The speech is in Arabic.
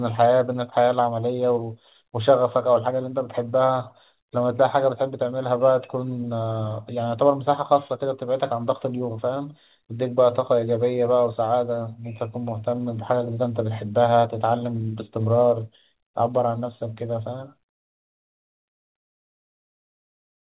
الحياة بين الحياة العملية و- وشغفك أو الحاجة اللي أنت بتحبها لما تلاقي حاجة بتحب تعملها بقى تكون آه، يعني يعتبر مساحة خاصة كده بتبعدك عن ضغط اليوم فاهم تديك بقى طاقة إيجابية بقى وسعادة إن أنت تكون مهتم بحاجة جديدة أنت بتحبها تتعلم باستمرار تعبر عن نفسك كده فاهم